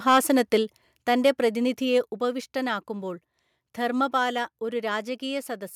സിംഹാസനത്തിൽ തൻ്റെ പ്രതിനിധിയെ ഉപവിഷ്ടനാക്കുമ്പോൾ ധർമ്മപാല ഒരു രാജകീയസദസ്സ്